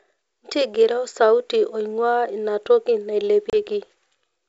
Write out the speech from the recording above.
ntigira osauti oingwaa inatoki nailepeki